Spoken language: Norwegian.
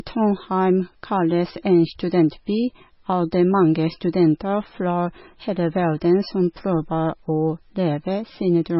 Trondheim kalles en studentby, er det mange studenter fra hele verden som prøver å leve sine